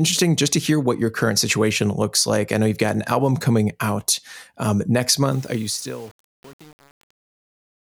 interesting just to hear what your current situation looks like. I know you've got an album coming out um, next month. Are you still working on that, or are you,